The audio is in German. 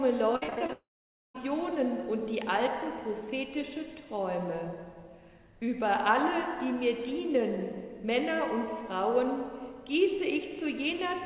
Leute Visionen und die alten prophetische Träume. Über alle, die mir dienen, Männer und Frauen, gieße ich zu jener